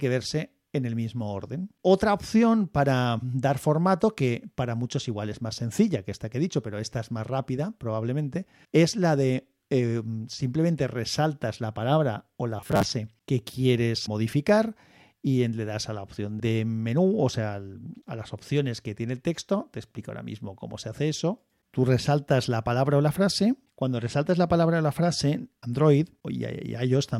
que verse en el mismo orden. Otra opción para dar formato, que para muchos igual es más sencilla que esta que he dicho, pero esta es más rápida probablemente, es la de eh, simplemente resaltas la palabra o la frase que quieres modificar y le das a la opción de menú, o sea, a las opciones que tiene el texto. Te explico ahora mismo cómo se hace eso. Tú resaltas la palabra o la frase. Cuando resaltas la palabra o la frase, Android y iOS